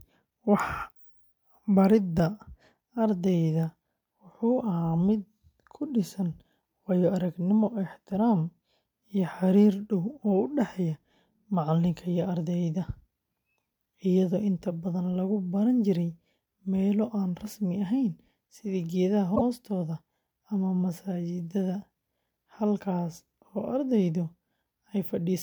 waxbaridda ardayda wuxuu ahaa mid ku dhisnaa waayo-aragnimo, ixtiraam, iyo xiriir dhow oo u dhexeeya macallinka iyo ardayga, iyadoo inta badan lagu baran jiray meelo aan rasmi ahayn sida geedaha hoostooda ama masaajidda, halkaas oo ardaydu ay fadhiisan